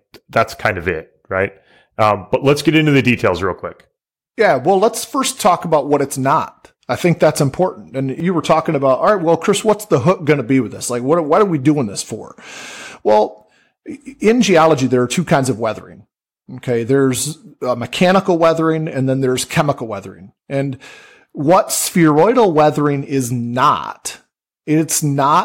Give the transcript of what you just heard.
that's kind of it, right? Um, but let's get into the details real quick. Yeah, well, let's first talk about what it's not. I think that's important. And you were talking about, all right, well, Chris, what's the hook going to be with this? Like, what, what are we doing this for? Well, in geology, there are two kinds of weathering Okay, there's uh, mechanical weathering and then there's chemical weathering. And what spheroidal weathering is not, it's not